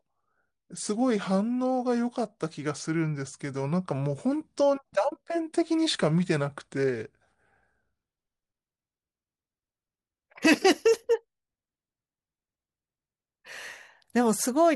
すごい反応が良かった気がするんですけど、なんかもう本当に断片的にしか見てなくて、でもすごい